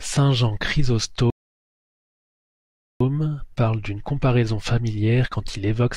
Saint Jean Chrysostome parle d'une comparaison familière quand il évoque